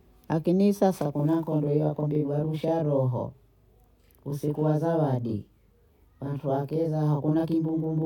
akini sasa kuna nkondo ya kumpigwa rusha roho, usiku wa zawadi, wantu wakeza hakuna kimbungumbungu,